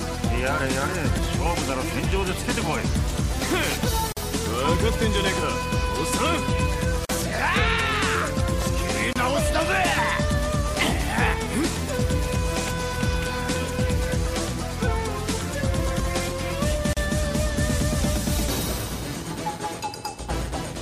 やれやれ勝負なら戦場でつけてこい分かってんじゃねえかおっさん仕切り直したぜ